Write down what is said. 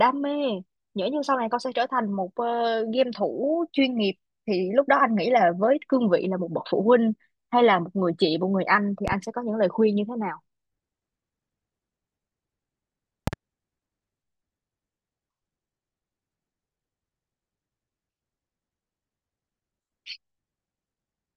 đam mê. Nhỡ như sau này con sẽ trở thành một ờ, game thủ chuyên nghiệp, thì lúc đó anh nghĩ là với cương vị là một bậc phụ huynh hay là một người chị, một người anh thì anh sẽ có những lời khuyên như thế nào?